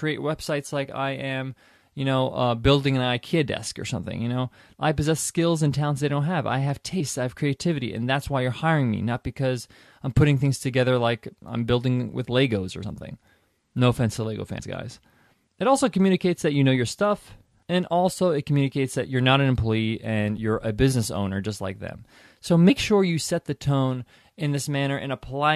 create websites like I am, you know, uh, building an IKEA desk or something. You know, I possess skills and talents they don't have. I have taste. I have creativity, and that's why you're hiring me, not because I'm putting things together like I'm building with Legos or something. No offense to Lego fans, guys. It also communicates that you know your stuff, and also it communicates that you're not an employee and you're a business owner just like them. So make sure you set the tone in this manner in a polite,